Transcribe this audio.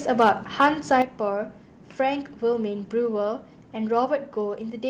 about Han Sai Por Frank Wilmin Brewer and Robert Goh in the